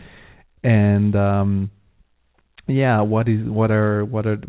and um, yeah, what is what are what are